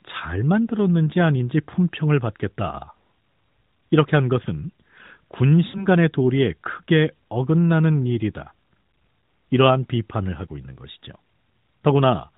잘 만들었는지 아닌지 품평을 받겠다. 이렇게 한 것은 군신 간의 도리에 크게 어긋나는 일이다. 이러한 비판을 하고 있는 것이죠. 더구나